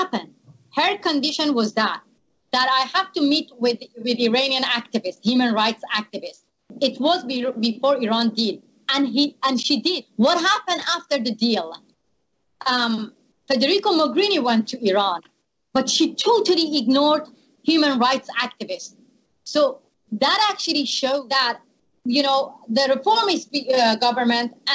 happened? Her condition was that that I have to meet with with Iranian activists, human rights activists. It was be, before Iran deal, and he and she did. What happened after the deal? Um, Federica Mogherini went to Iran, but she totally ignored human rights activists. So that actually showed that you know, the reformist uh, government